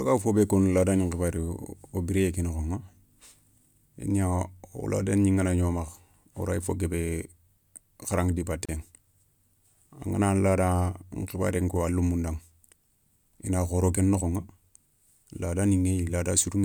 raga ke be koηo ladanin khibaréηa wo biréyé ké nokhoηa kéniya wo ladani nganagni wo makha, wo rayi fo guébé kharaηa di batéηa, angana ladan khibarenko a lémou ndaηa i na khoro ké nokhoηa, lada ni ηéye lada sirou